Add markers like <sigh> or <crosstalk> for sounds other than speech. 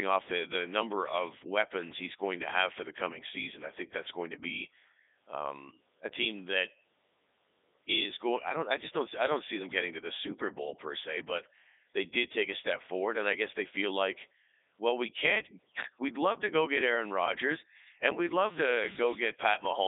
off the the number of weapons he's going to have for the coming season. I think that's going to be um, a team that is going. I don't. I just don't. I don't see them getting to the Super Bowl per se, but they did take a step forward, and I guess they feel like, well, we can't. <laughs> We'd love to go get Aaron Rodgers, and we'd love to go get Pat